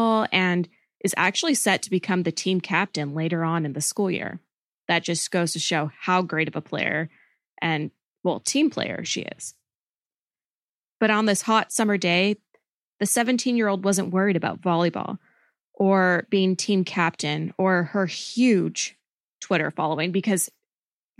and is actually set to become the team captain later on in the school year. That just goes to show how great of a player and, well, team player she is. But on this hot summer day, the 17 year old wasn't worried about volleyball or being team captain or her huge Twitter following because